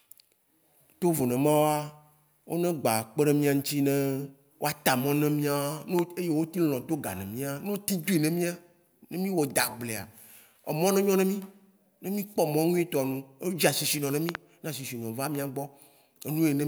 To vo ne maoa, o ne gba kpeɖe mía ŋtsi ne wa ta mɔ̃ ne mía- no- eye wo te le nɔ do ga nɛ mía no tĩŋ doe ne mie ne mí wɔ dagblea, emɔ̃ ne nyɔ na mí. Ne mí kpɔ mɔ̃ nyui tɔ nu o dzi ashishi nɔ na mí ne ashishi nɔ va mía gbɔ enu ye ne